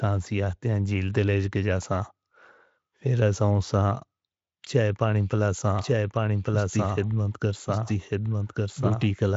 کنارے سیاحت کروائیں۔ فیر اساں چاء پاݨی پلاوݨا، اوندی خدمت کرݨی، لوٹی کلاوݨی